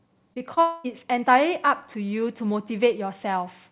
because it's entirely up to you to motivate yourself